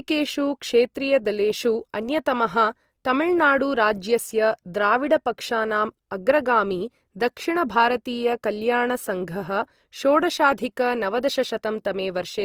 क्षेत्रीयदलेषु अन्यतमः, तमिलनाडुराज्यस्य द्राविडपक्षानाम् अग्रगामी दक्षिणभारतीयकल्याणसङ्घः षोडशाधिक नवदशशतं तमे वर्षे